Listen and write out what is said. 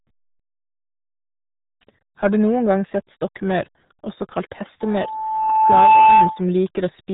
Har du noen gang sett stokkmaur, også kalt hestemaur, plageånden som liker å